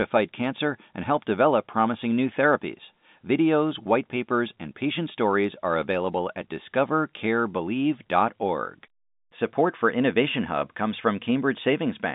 to fight cancer and help develop promising new therapies. Videos, white papers, and patient stories are available at discovercarebelieve.org. Support for Innovation Hub comes from Cambridge Savings